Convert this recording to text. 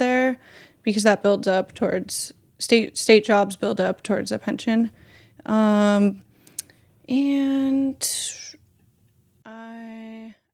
there because that builds up towards state state jobs build up towards a pension, um, and I I